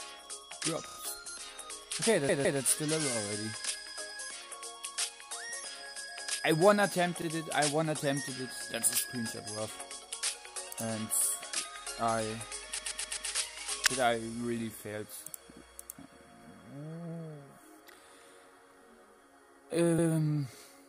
Drops. Okay, that's the level already. I one attempted it, I one attempted it. That's a screenshot rough. And I did I really failed. Um